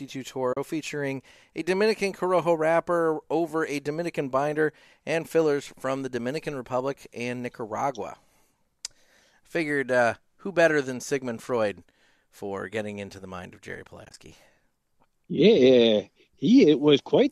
Toro featuring a Dominican Corojo wrapper over a Dominican binder and fillers from the Dominican Republic and Nicaragua. Figured uh, who better than Sigmund Freud for getting into the mind of Jerry Polaski. Yeah, he it was quite